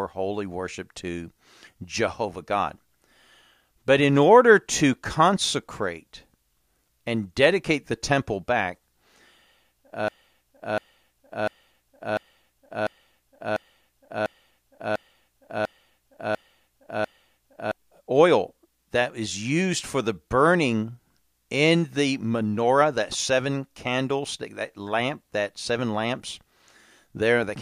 holy worship to Jehovah God. But in order to consecrate and dedicate the temple back, uh, oil that is used for the burning in the menorah, that seven candlestick, that lamp, that seven lamps there, the